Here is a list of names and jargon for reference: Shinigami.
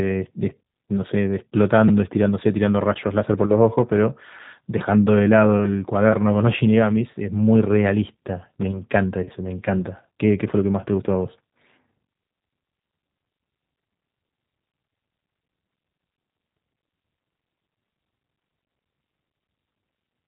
es- no sé, de- explotando, estirándose, tirando rayos láser por los ojos, pero dejando de lado el cuaderno con los Shinigamis, es muy realista. Me encanta eso, me encanta. ¿Qué, qué fue lo que más te gustó a vos?